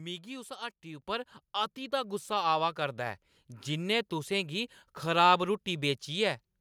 मिगी उस हट्टी उप्पर अति दा गुस्सा आवा करदा ऐ जिʼन्नै तुसें गी खराब रुट्टी बेची ऐ।